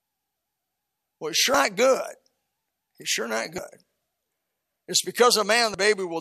Well, it's sure not good. It's sure not good. It's because of man baby will